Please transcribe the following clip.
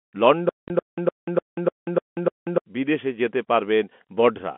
লন্ডনে বিদেশ যেতে পারবেন বঢড়া